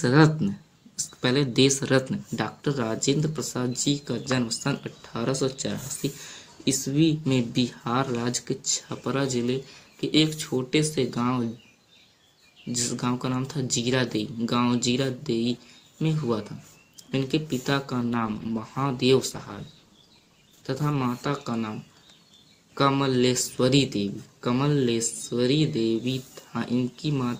रत्न पहले देश रत्न डॉक्टर राजेंद्र प्रसाद जी का जन्म सन अट्ठारह ईस्वी में बिहार राज्य के छपरा जिले के एक छोटे से गांव जिस गांव का नाम था जीरादेई गांव देई में हुआ था इनके पिता का नाम महादेव सहाय तथा माता का नाम कमलेश्वरी देवी कमलेश्वरी देवी था इनकी माता